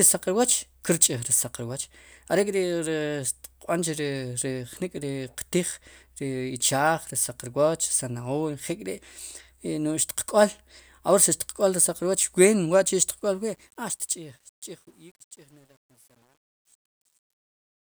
ri saq rwooch kirch'iij ri saq rwooch are'kri ri xtiqb'an ri jnik'ri xtiqtiij ri ichaaj ri saq rwooch sanahoria njel k'ri' n'oj xtiq k'ool awoor si xtiq k'ool ri saq rwooch ween wa' chi' xtiq k'ool wi' a xtch'ij jun iik' tch'ij nelo jun semaan rech xtiq tiij.